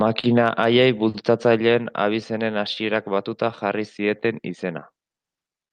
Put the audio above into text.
Makina haiei bultzatzaileen abizenen hasierak batuta jarri zieten izena.